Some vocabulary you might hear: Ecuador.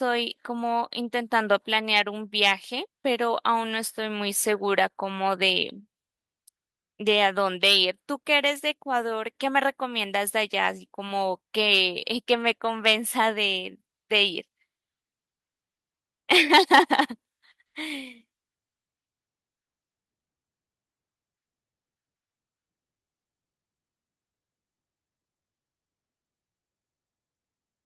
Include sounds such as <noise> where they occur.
estoy como intentando planear un viaje, pero aún no estoy muy segura como de, de a dónde ir. Tú que eres de Ecuador, ¿qué me recomiendas de allá? Así como que, <laughs> eh, que me convenza de, de ir. <laughs>